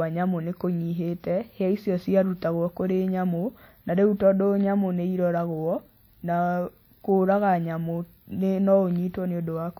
nyamũ nĩ kũnyihĩte, hĩa icio ciarutagwo kũrĩ nyamũ na rĩu tondũ nyamũ nĩ iroragwo, na kũũraga nyamũ no ũnyitwo nĩũndũ wa